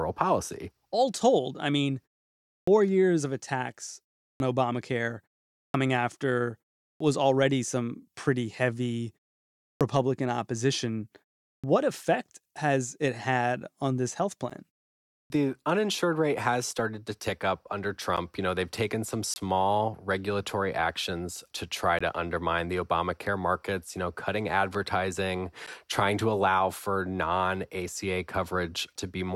policy. All told, I mean, four years of attacks Obamacare coming after was already some pretty heavy Republican opposition. What effect has it had on this health plan? The uninsured rate has started to tick up under Trump. You know, they've taken some small regulatory actions to try to undermine the Obamacare markets, you know, cutting advertising, trying to allow for non ACA coverage to be more